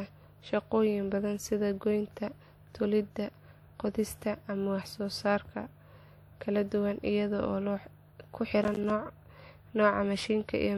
shaqooyin badan sida goynta, tolidda, qodista ama wax soo saar kala duwan iyadoo ku xiran nooca mashiinka iyo